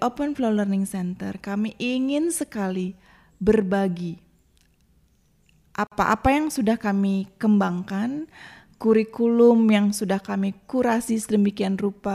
Open Flow Learning Center, kami ingin sekali berbagi apa-apa yang sudah kami kembangkan, kurikulum yang sudah kami kurasi sedemikian rupa.